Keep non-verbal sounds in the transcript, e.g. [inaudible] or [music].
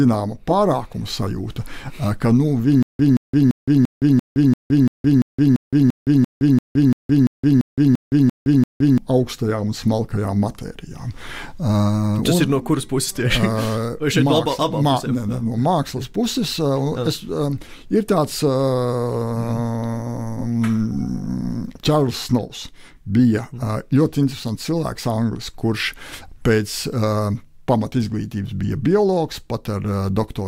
zināma pārākuma sajūta, eh, ka nu, viņi augstajām un smalkajām matērijām. Eh, Tas un, ir no kuras puses tieši? [laughs] Vai šeit māksl, abām mā, pusēm? Ne, ne, no mākslas puses. Es, ir tāds. Um, Čārlis Snovs bija mhm. ļoti interesants cilvēks, Anglis, kurš pēc pamat izglītības bija biologs, pat ar uh, doktora